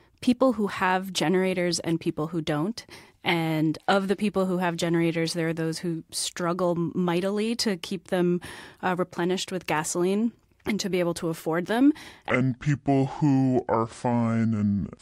people who have generators and people who don't. And of the people who have generators, there are those who struggle mightily to keep them uh, replenished with gasoline and to be able to afford them, and people who are fine and